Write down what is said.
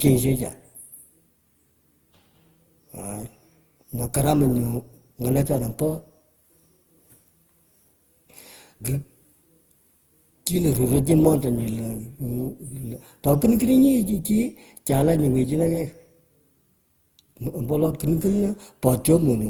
kikengshecha aai. Nyo karamach nyu ng’alechona po chino ruroi chi montanyi lo mmh, lo, ato kunkuninyi chi chulanyi wechino kei ombo wolo kunkuno potyo monunyo,